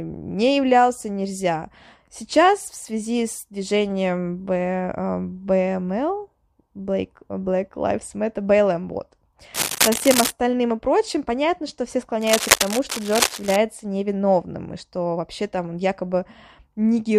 не являлся, нельзя. Сейчас в связи с движением B, Black, Black Lives Matter, BLM, вот, со всем остальным и прочим, понятно, что все склоняются к тому, что Джордж является невиновным, и что вообще там он якобы не